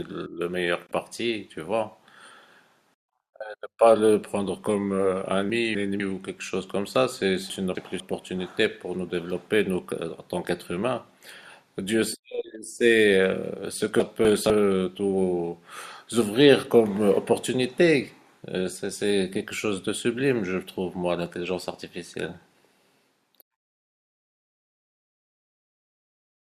le meilleur parti, tu vois. Pas le prendre comme euh, un ennemi ou quelque chose comme ça, c'est c'est plus une opportunité pour nous développer, nous, euh, en tant qu'êtres humains. Dieu sait sait, euh, ce que ça peut nous ouvrir comme opportunité. Euh, c'est c'est quelque chose de sublime, je trouve, moi, l'intelligence artificielle.